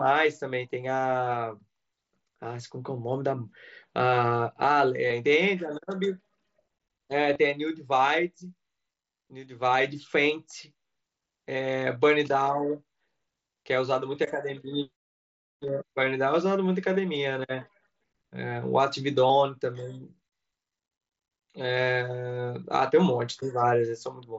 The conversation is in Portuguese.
mais também, tem a... Ah, como que é o nome da... Ah, ah é In the End, a Numb, é, tem a New Divide, New Divide, Faint, é, Burn It Down, que é usado muito em academia, Guarnidal é usado muito em academia, né? O Atividone também. É... Ah, tem um monte, tem vários, eles são muito